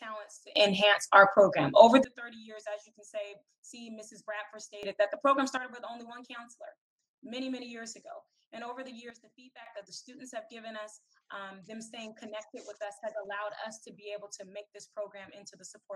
talents to enhance our program. Over the 30 years, as you can say, see, Mrs. Bradford stated that the program started with only one counselor many, many years ago. And over the years, the feedback that the students have given us, um, them staying connected with us has allowed us to be able to make this program into the supporter